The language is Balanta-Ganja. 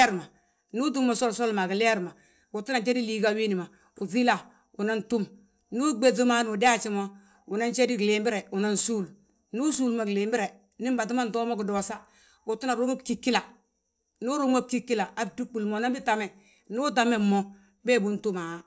ma, ndu utúm mo solo soli ma gileer ma. Uttinan jédi líiga wiindi ma, uŧila unan túm, ndu wi ɓéŧi mo hannu udaaji mo, unan jédi gliimbire unan súul. Ndu usúul mo gliimbire, ndi mbatu ma ntoo mo gidoosa, utinan ruŋi gigíla, ndu uruŋ ma gígila, han gdúɓul mo unan wi tame ndu utame mo, bee bi utúm